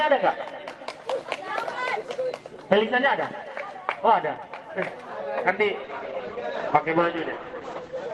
ada nggak? Helisanya ada? Oh ada. Eh, nanti pakai baju deh.